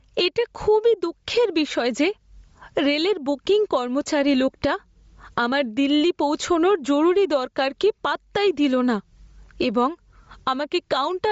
এটা খুবই দুঃখের বিষয় যে, রেলের বুকিং কর্মচারী লোকটা আমার দিল্লি পৌঁছনোর জরুরি দরকারকে পাত্তাই দিল না এবং আমাকে কাউন্টার